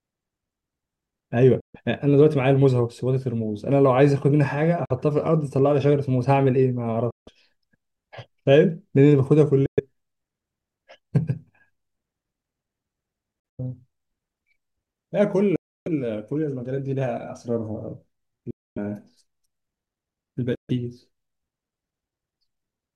ايوه يعني انا دلوقتي معايا الموز اهو سبوتة الموز انا لو عايز اخد منها حاجة احطها في الارض تطلع لي شجرة موز هعمل ايه ما اعرفش فاهم لان اللي باخدها كلها آه. لا كل كل كل المجالات دي لها اسرارها لها الباقي اكيد